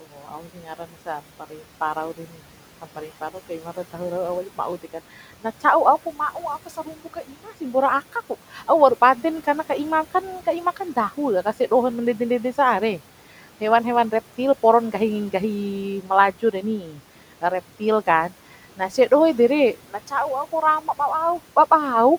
au sih ngaran samparempa rau reni samparempa rauke ima rau dahu au wali ma'u deka na ca'u au ku ma'u aka sarumbu ka ima sih mbora aka ku au waur baden karna ka imang kan ka imakan dahu ra sia doho ma ndede ndede sa re hewan hewan reptil poron nggahi nggahi malaju reni reptil kan na sia doho ede re na ca'u au ku rama babau babau